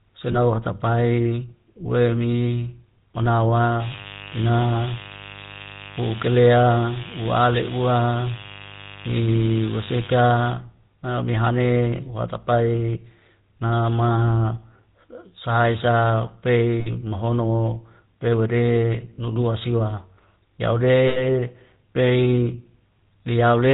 selau atapai we mi mana wa pina u'kelea wale' ua mi waseka a mehane watapai ngama sae sa pei mahono pe wede nudua siwa yau de pei liau le